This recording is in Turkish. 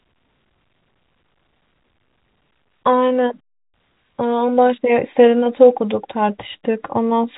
Aynen. Aa, Ondan şey Serenat'ı okuduk, tartıştık. Ondan